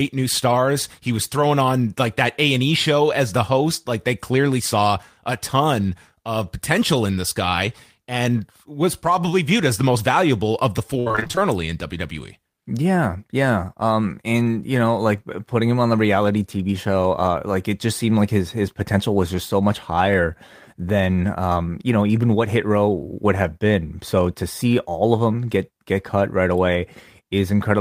new stars. He was thrown on like that A and E show as the host. Like they clearly saw a ton of potential in this guy and was probably viewed as the most valuable of the four internally in WWE. Yeah, yeah. Um, and you know, like putting him on the reality TV show, uh, like it just seemed like his his potential was just so much higher than um, you know, even what Hit Row would have been. So to see all of them get get cut right away is incredibly